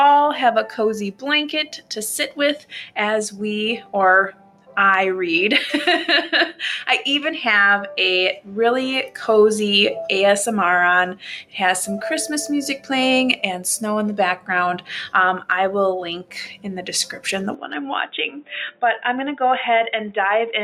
all have a cozy blanket to sit with as we are I read. I even have a really cozy ASMR on. It has some Christmas music playing and snow in the background. Um, I will link in the description the one I'm watching. But I'm gonna go ahead and dive